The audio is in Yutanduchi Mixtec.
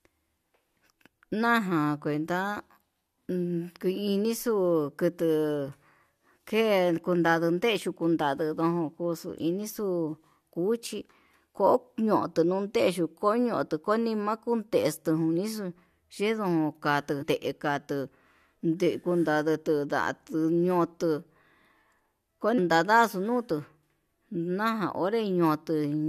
Naján kuenta kuu inixu, kutu ken kundadu ke yukundadu ndendoón koxo inixu, cuchi ñoo kononteyu koño ko ni mankuu té textonixo xhindo katuu te'é katuu, nde kundadutu ndatu ñotuu koni andadaxo ñuutu ñaján onre ñutu